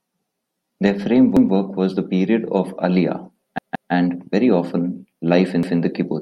Their framework was the period of aliyah and, very often, life in the kibbutz.